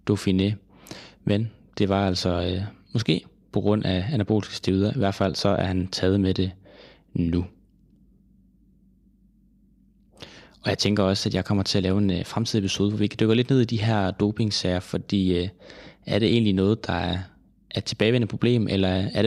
Dauphiné. Men det var altså øh, måske på grund af anaboliske steroider. I hvert fald så er han taget med det nu. Og jeg tænker også, at jeg kommer til at lave en øh, fremtidig episode, hvor vi kan dykke lidt ned i de her dopingsager, fordi øh, er det egentlig noget, der er, er et tilbagevendende problem, eller er